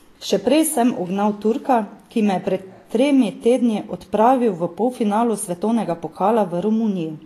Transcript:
Še prej sem ugnal Turka, ki me je pred tremi tedni odpravil v polfinalu svetovnega pokala v Romuniji.